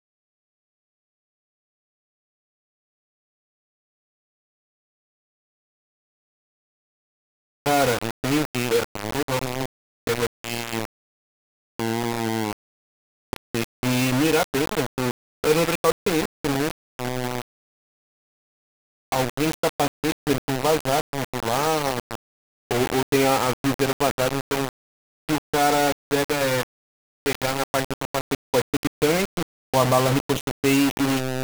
Cara, entendi, é bem legal mesmo esse sistema de tu, tu ter que mirar bem, né? Tu, lá no Breakout tem isso também, o Alguns capacetes, eles são vazados, né, do lado, ou, ou tem a, a viseira vazada, então se o cara te der HS, pegar na parte do capacete pode ser que tanque, ou a bala ricocheteie